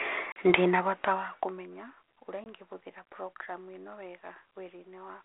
Ndĩ na bata wa kũmenya ũrĩa ingĩhũthĩra programu ĩno wega wĩra-inĩ